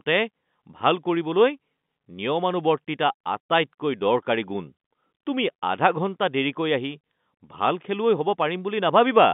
ভাল কৰিবলৈ নিয়মানুৱৰ্তিতা আটাইতকৈ দৰকাৰী গুণ। তুমি আধা ঘণ্টা দেৰীকৈ আহি ভাল খেলুৱৈ হ'ব পাৰিম বুলি নাভাবিবা।